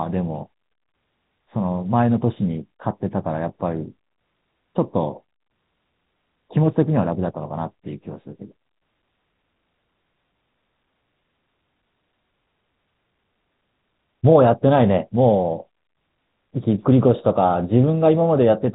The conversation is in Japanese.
あ、でも、その前の年に買ってたから、やっぱり、ちょっと気持ち的には楽だったのかなっていう気はするけど。もうやってないね。もう、ひっくり腰とか、自分が今までやって